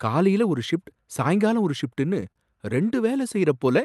காலைல ஒரு ஷிப்ட் சாயங்காலம் ஒரு ஷிப்ட்னு ரெண்டு வேலை செய்யற போல!